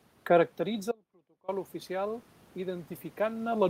Caracteritza oficial identificant-ne la